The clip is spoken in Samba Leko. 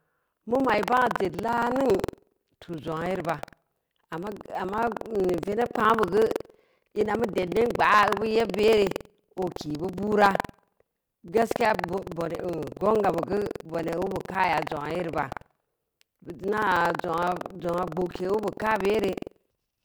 mu ma’i bangua zed lau-mingn, tu’ zongna yere ba, amma veneb kpangnu be geu ina mu dedneng gba obu yeb buy ee oo kii bu buura gaskiya bone nmmgongbe geu bone bu bid ka’ga zongu yere ba, bu inaaa zonga zonga gbo’ke bu bid ka’bu yere,